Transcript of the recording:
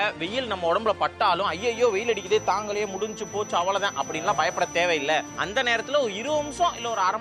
வெயில் நம்ம உடம்புல பட்டாலும் ஐயையோ வெயில் அடிக்குதே தாங்களே முடிஞ்சு போச்சு அவ்வளவுதான் அப்படின்லாம் பயப்பட தேவையில்லை அந்த நேரத்தில் ஒரு இருபது நிமிஷம் இல்ல ஒரு அரை